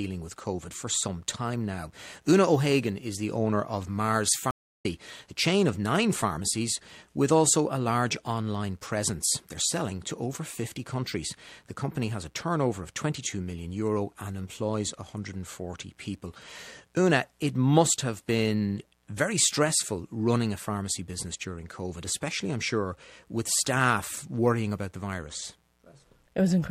dealing with COVID for some time now. Oonagh O'Hagan is the owner of Meaghers Pharmacy, a chain of nine pharmacies with also a large online presence. They're selling to over 50 countries. The company has a turnover of 22 million euro and employs 140 people. Oonagh, it must have been very stressful running a pharmacy business during COVID, especially, I'm sure, with staff worrying about the virus. It was